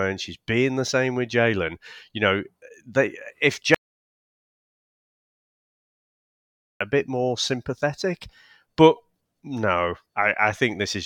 and she's being the same with Jalen, you know, they if Jalen a, bit more sympathetic, but no, I, I think this is